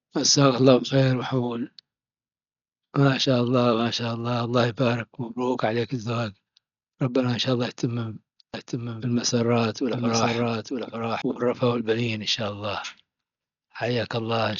مساك الله بالخير محمود. ما شاء الله ما شاء الله. الله يبارك مبروك عليك الزواج. ربنا ان شاء الله يتمم بالمسرات والأفراح والرفاء والبنين. حياك الله ان